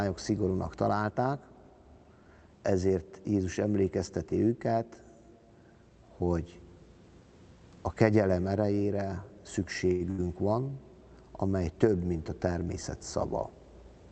szigorúnak találták, ezért Jézus emlékezteti őket, hogy a kegyelem erejére szükségünk van, amely több, mint a természet szava.